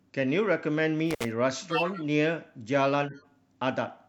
can you recommend me a restaurant near Jalan Adat